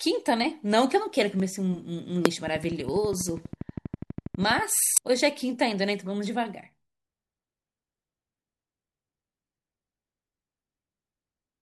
quinta, né? Não que eu não queira comer assim, um um- um lanche maravilhoso. Mas hoje é quinta ainda, né? Então vamos devagar.